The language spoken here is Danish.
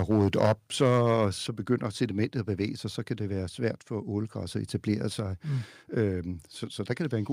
rodet op, så, så begynder sedimentet at bevæge sig, så kan det være svært for ålgræs at etablere sig. Mm. Øh, så, så der kan det være en